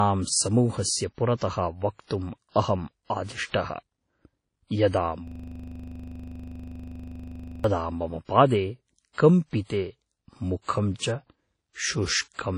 समूहस्य पुरतः वक्तुम् अहं आदिष्टः। यदा तदा मम पादे कम्पिते, मुखं च शुष्कं